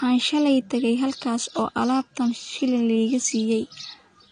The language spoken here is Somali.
Waxaan shalay tagay halkaas oo labaatan shilin la iga siiyay